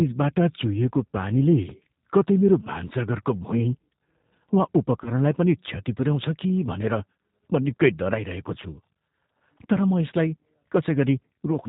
फ्रिजबाट चुहिएको पानीले कतै मेरो भान्साघरको भुईँ वा उपकरणलाई पनि क्षति पुऱ्याउँछ कि भनेर म निकै डराइरहेको छु, तर म यसलाई कसै गरी रोक्न